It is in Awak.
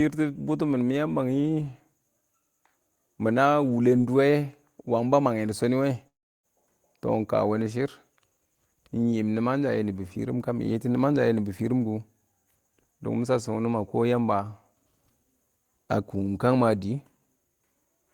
fɪɪr tɔ bʊttʊ mɪn, mɪ a mang nɪ mɪna wulən duwe wangɪn ba mang yɛ dɪ shɔnɪ wɛ tɔ ka wa nɪ shɪrr ɪng yɪɪm nɪmang sha yɛ nibɔ firim. Ka mɪ yɪ tɔ yɪɪm nɪmanshang yɛ nɪbɔ firim dʊngʊm shasshɪm wɪ nɪ wɔ ma kɔ Yamba a kʊngʊm kang ma a dɪɪ